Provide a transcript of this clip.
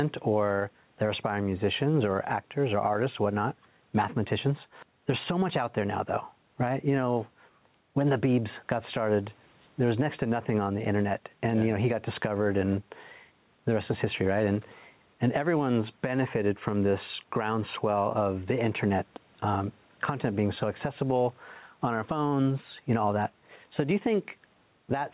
or they're aspiring musicians, or actors, or artists, whatnot, mathematicians. There's so much out there now, though, right? You know, when the Beebs got started, there was next to nothing on the internet, and yeah. you know he got discovered, and the rest is history, right? And and everyone's benefited from this groundswell of the internet um, content being so accessible on our phones, you know, all that. So do you think that